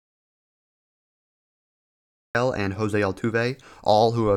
Gurriel, and Jose Altuve, all who have